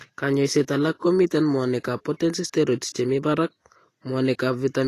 Kanyoiseet alak komiten muanik ab potency steroids chemii barak, mwanik ab vitamin